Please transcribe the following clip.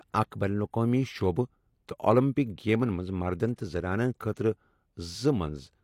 اکھ بین الاقوٲمی شُعبہٕ تہٕ اولمپک گیمَن منٛز مردن تہٕ زَنانَن خٲطرٕ زٕ منٛز